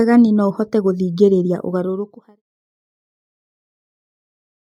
ũregani no-ũhote gũthing'ĩrĩria ũgarũrũku harĩ njĩra ya gĩthurano nĩũndũ wa